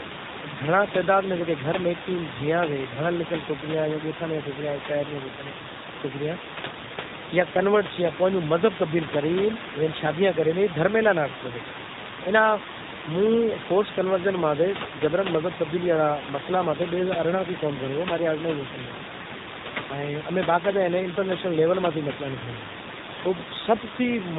امیں جیکو وڈیارا قوم سئے ای اکثر کرے جیکو لیڈیز سے او ساڑہی وگیرا پہرے سئے جیکو مرد سئے او اچھو وگو پہرے سئے، گھوٹ ناں بی امیں اچھو دھورو وگو ای پہراہوے پسے بیزو سہرو باندہے پرنڑانونڑ لی زایساں پسے ای ریت رسم سئے جیکو بھی سئے چار پھیرا اماں میں تھائسیں، وڈیارا قوم میں چار پھیرا جیکو تھائیسیں۔ چار پھیرا تھئی رہیسیں پسے چار پھیرا ہالے پسے جیکو بی سئے این دھوڑو دہاگو